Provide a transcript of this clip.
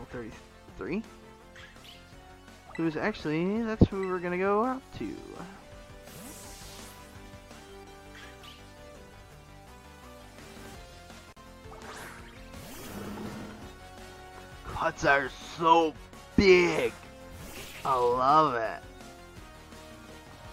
33. Who's actually, that's who we're gonna go out to. Clodsire is so big. I love it.